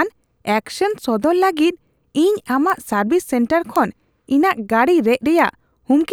ᱮᱠᱥᱮᱱ ᱥᱚᱫᱚᱨ ᱞᱟᱹᱜᱤᱫ ᱤᱧ ᱟᱢᱟᱜ ᱥᱟᱨᱵᱷᱤᱥ ᱥᱮᱱᱴᱟᱨ ᱠᱷᱚᱱ ᱤᱧᱟᱹᱜ ᱜᱟᱹᱰᱤ ᱨᱮᱡ ᱨᱮᱭᱟᱜ ᱦᱩᱢᱠᱤ